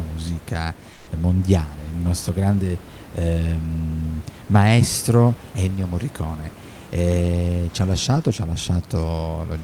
musica mondiale, il nostro grande ehm, maestro Ennio Morricone e ci ha lasciato, ci ha lasciato